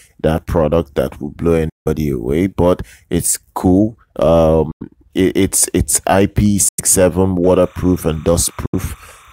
that product that will blow anybody away, but it's cool. Um, it, it's it's IP67 waterproof and dustproof.